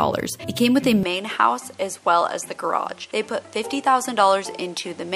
It came with a main house as well as the garage. They put $50,000 into the